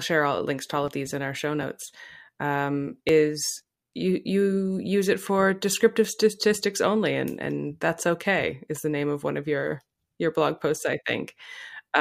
share all links to all of these in our show notes, um, is you you use it for descriptive statistics only, and and that's okay. Is the name of one of your your blog posts, I think.